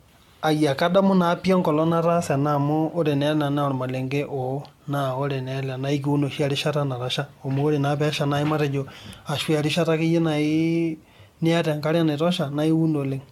Ayia, kaamu naa pi enkolong nataasa ena amuore naa ena naa ormalenke oo, naa ekiun oshi enkata natasha, amu ore naa pesha nai matejo ashu erishata nai niata enkare naitosha naa iun oleng